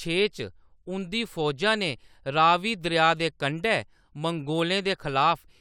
छे च, उंʼदी फौजा ने रावी दरेआ दे कंढै मंगोलें दे खलाफ